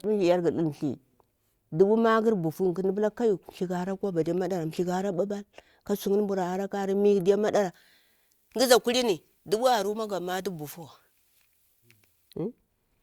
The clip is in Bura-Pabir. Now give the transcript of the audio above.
ƙara ɗin thi bufu budu marƙar thi ƙa hara ɓuɓal yinni mburu hara kari mi diya maɗara ghaza kulini dubu ar ma ga matu bufur thi wa